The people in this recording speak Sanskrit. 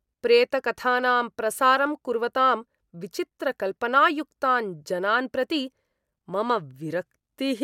प्रेतकथानां प्रसारं कुर्वतां विचित्रकल्पनायुक्तान् जनान् प्रति मम विरक्तिः